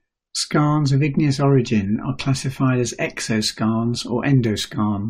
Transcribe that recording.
Skarns of igneous origin are classified as "exoskarns" or "endoskarns".